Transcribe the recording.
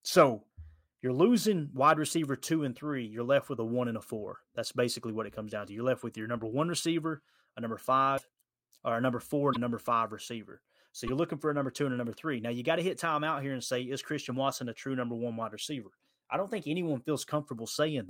so you're losing wide receiver two and three. You're left with a one and a four. That's basically what it comes down to. You're left with your number one receiver, a number five, or a number four and a number five receiver. So you're looking for a number two and a number three. Now you got to hit time out here and say, is Christian Watson a true number one wide receiver? I don't think anyone feels comfortable saying